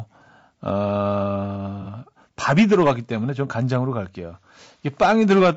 어, 밥이 들어갔기 때문에 좀 간장으로 갈게요. 이게 빵이 들어갔다면